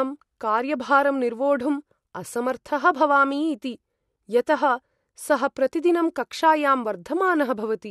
कार्यभारं निर्वोढुम् असमर्थः भवामि इति, यतः सः प्रतिदिनं कक्षायां वर्धमानः भवति।